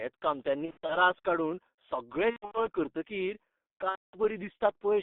शेतकामत्यांनी तरास काडून सगळें निवळ करतकीर काय बरीं दिसतात पळय